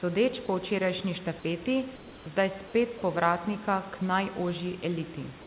Sodeč po včerajšnji štafeti zdaj spet povratnika k najožji eliti.